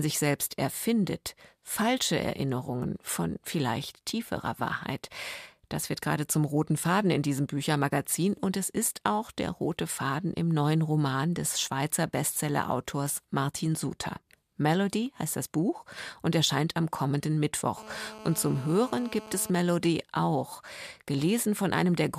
sich selbst erfindet, falsche Erinnerungen von vielleicht tieferer Wahrheit. Das wird gerade zum roten Faden in diesem Büchermagazin und es ist auch der rote Faden im neuen Roman des Schweizer Bestsellerautors Martin Suter. Melody heißt das Buch und erscheint am kommenden Mittwoch. Und zum Hören gibt es Melody auch, gelesen von einem der